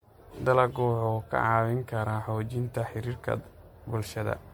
Dalaggu wuxuu kaa caawin karaa xoojinta xiriirka bulshada.